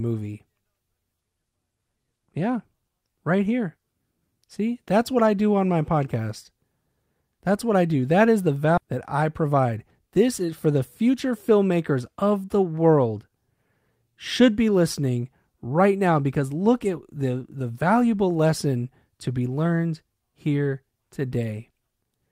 movie. Yeah, right here. See, that's what I do on my podcast. That's what I do. That is the value that I provide. This is for the future filmmakers of the world should be listening right now because look at the, the valuable lesson to be learned here today.